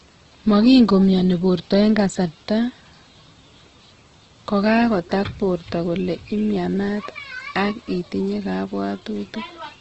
Mongin komioni porto en kasarta kogagotag porto kole imianat ag itinye kapwatutik